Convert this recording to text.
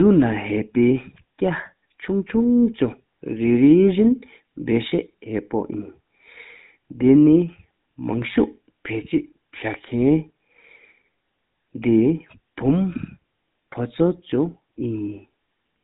དེ་ནི་མང་པོ་ཕ་ཅིང་ཕ་ཁིན་གི་ཡོང་དེ་ཕོམ་འབབ་ཐུག་ཞེས་སྐུག།